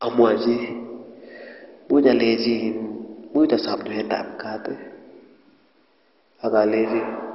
amwachi imuch alechi [iin] imuch asom nyoet ab kat akalechi